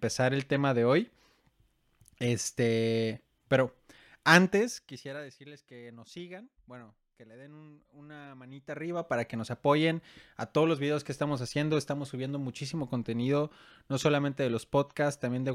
empezar el tema de hoy. Este, pero antes quisiera decirles que nos sigan, bueno, que le den una manita arriba para que nos apoyen a todos los videos que estamos haciendo. Estamos subiendo muchísimo contenido, no solamente de los podcasts, también de